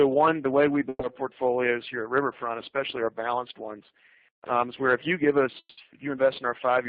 so one, the way we build our portfolios here at Riverfront, especially our balanced ones, um, is where if you give us, you invest in our five-year